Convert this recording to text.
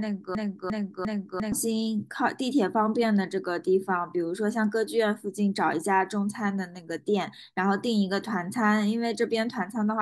那心靠地铁方便的这个地方，比如说像歌剧院附近找一家中餐的那个店，然后订一个团餐，因为这边团餐的